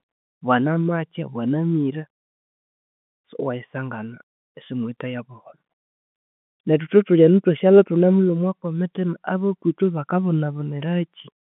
bwana makya bwana mira, so yiwayisangana yisimuwithe yobuholho nethu yithwe thulyenu yithwasiyalha thunemulhumwa kyemithima abakwithwe, bakabonabonarakyi